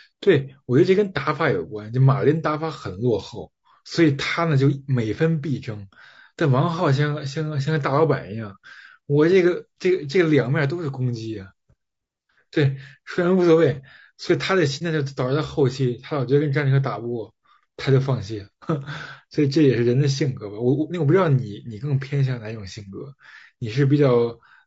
对，我觉得这跟打法有关。就马林打法很落后，所以他呢就每分必争。但王浩像像像个大老板一样，我这个这个这个两面都是攻击啊。对，虽然无所谓，所以他的心态就导致他后期，他老觉得跟詹妮克打不过，他就放弃了。所以这也是人的性格吧。我我那我不知道你你更偏向哪一种性格，你是比较